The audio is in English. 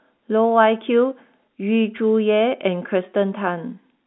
Loh Wai Kiew Yu Zhuye and Kirsten Tan